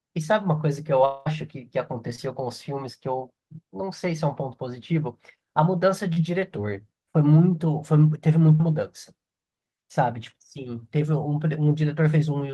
E sabe uma coisa que eu acho que, que aconteceu com os filmes que eu não sei se é um ponto positivo? A mudança de diretor. Foi muito, foi, teve muita mudança. Sabe, tipo assim, teve um, um diretor fez um e o